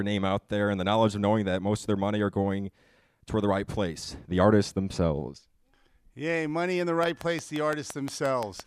name out there, and the knowledge of knowing that most of their money are going toward the right place the artists themselves. Yay, money in the right place, the artists themselves,